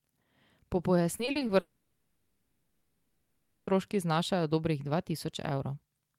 Po pojasnilih stroški znašajo dobrih dva tisoč evrov.